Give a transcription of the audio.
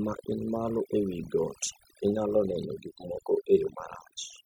in malo e wi got, inyalo neno gik moko e yo malach.